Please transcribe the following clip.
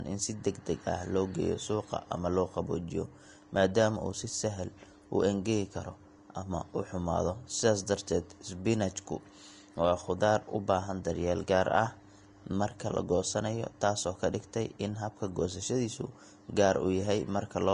in si degdeg ah loo geeyo suuqa ama loo qaboojiyo, maadaama uu si sahal ah u engegi karo ama u xumaado. Sidaas darteed, isbinajku waa khudaar u baahan daryeel gaar ah marka la goosanayo, taasoo ka dhigtay in habka goosashadiisu gaar u yahay marka loo